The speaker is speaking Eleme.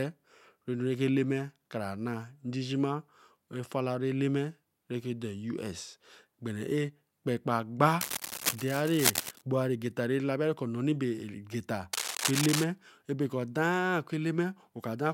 ko noni bac egefa eleme, ebenor dan eku eleme ban dan